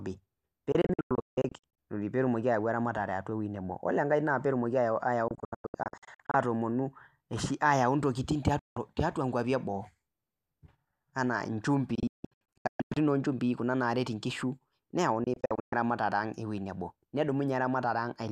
pee eremi lelo keek pee. Oore enkae e uni naa pee eidimi ayau intokitin eing'uaa iloshon le boo enaa inchumbii inchumbii napaashipaasha pee etumoki eramatare ang'